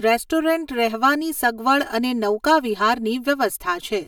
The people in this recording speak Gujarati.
રેસ્ટોરેંટ, રહેવાની સગવડ અને નૌકા વિહારની વ્યવસ્થા છે.